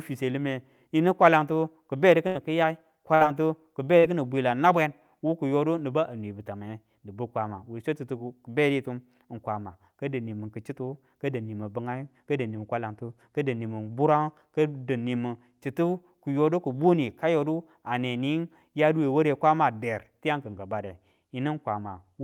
fiswe lime yinu kwalantu kibedu kini kiyai kwalantu kibedu kini bwila nabwen, wu ki yodu nibu a nwebu tamange tibiu kwamawe swatitu kibeditu ng kwama ka dau nimin kichituwu, kadau nimin bingaiyu, ka dau nimin kwalanti, ka dau nimin burangu, ka dau nimin hitu kiyodu ki buni ka yodu aneni yadu e ware kwama der tiyang ng kin ki bade, ng kwama wu